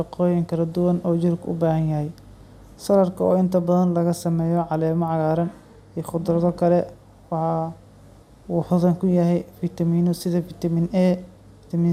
nafaqooyin kaladuwan oo katurjumaya nafaqooyin kaladuwan oo jirka ubaahanyahy. Salaadka oo inta badhan lagasameeya caleema cagaarana iyo qudradho kale wuxa uu xodhan kuyahy fitamina sidha vitamin A, vitamin